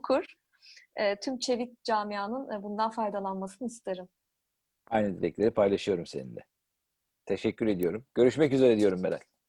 okur tüm çevik camianın bundan faydalanmasını isterim. Aynı dilekleri paylaşıyorum seninle. Teşekkür ediyorum. Görüşmek üzere diyorum Meral.